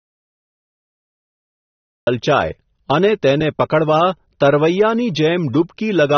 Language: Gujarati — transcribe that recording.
મહાસાગરમાં લલચાય, અને તેને પકડવા, તરવૈયાની જેમ ડૂબકી